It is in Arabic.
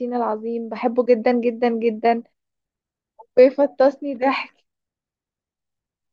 العظيم بحبه جدا جدا جدا بيفطسني ضحك